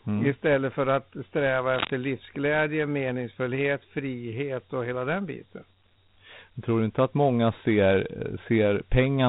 Mm. Istället för att sträva efter livsglädje, meningsfullhet, frihet och hela den biten. tror du inte att många ser, ser pengarna